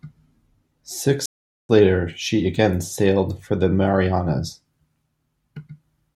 Six later, she again sailed for the Marianas.